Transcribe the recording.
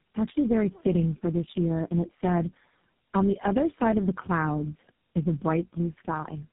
actually very fitting for this year, and it said, On the other side of the clouds is a bright blue sky.